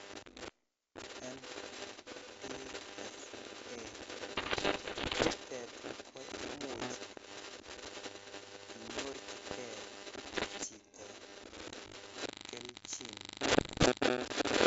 koimuch inyorjige chito